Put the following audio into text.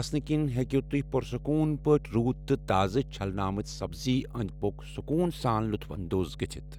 آسنہٕ كِنۍ ہیٚکِو تُہہِ پُرسکون پٲٹھۍ روٗد تہٕ تازٕ چھلنہٕ آمٕتۍ سبز ٲندِ پكِیوٗك سکون سان لطف اندوز گٔژھتھ ۔